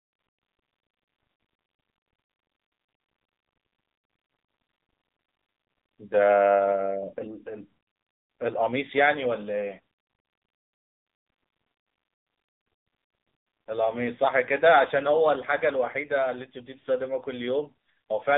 ده القميص يعني ولا ايه القميص صح كده عشان هو الحاجة الوحيدة اللي انت بتستخدمها كل يوم هو فعلا